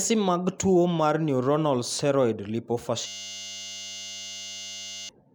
mag tuo mar Neuronal ceroid lipofuscinosis